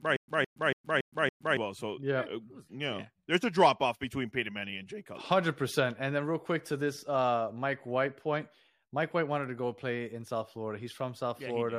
well. So uh, yeah, uh, you know, yeah. there's a drop off between Peyton Manning and Jay Cutler. Hundred percent. And then real quick to this uh, Mike White point. Mike White wanted to go play in South Florida. He's from South yeah, Florida.